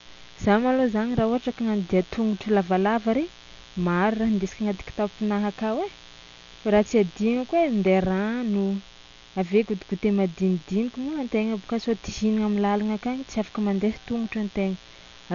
Za malôha zany raha ohatra ka hagnano dia an-tongotro lavalava regny, maro raha indesiky agnaty kitaponakahy akao e, raha tsy adignako ai minday rano avy eo goûtegoûté madinidiniky moa an-tegna aby ka sao tia hinagna am'làlagna akagny tsy afaka mandeha tongotro an-tegna,